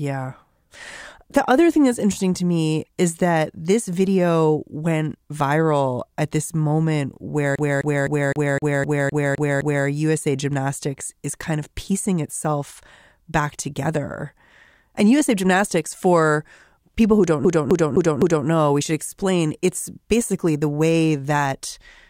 Yeah. The other thing that's interesting to me is that this video went viral at this moment where USA Gymnastics is kind of piecing itself back together. And USA Gymnastics, for people who don't know, we should explain it's basically the way that